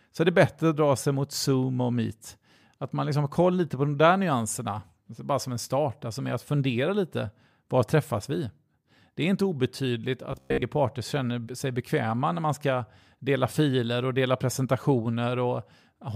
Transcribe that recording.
så är det bättre att dra sig mot Zoom och Meet. Att man liksom har koll lite på de där nyanserna, alltså bara som en start, alltså med att fundera lite, var träffas vi? Det är inte obetydligt att bägge parter känner sig bekväma när man ska dela filer och dela presentationer och ha